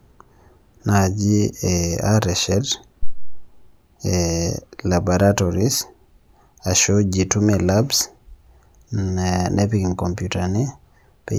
naji ateshet ee laboratory ashu jitume labs ee nepik nkompyutani peyie